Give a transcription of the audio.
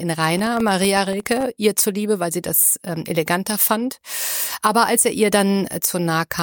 in Rainer Maria Rilke, ihr zuliebe, weil sie das ähm, eleganter fand. Aber als er ihr dann äh, zu nahe